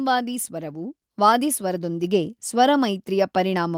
ಸಂವಾದಿ ಸ್ವರವು ವಾದಿ ಸ್ವರದೊಂದಿಗೆ ಸ್ವರಮೈತ್ರಿಯ ಪರಿಣಾಮವನ್ನು